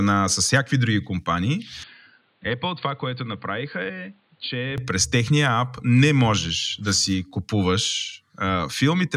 страна с всякакви други компании, Apple това, което направиха е, че през техния ап не можеш да си купуваш а, филми,